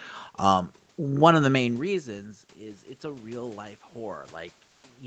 Um, one of the main reasons is it's a real life horror. Like, you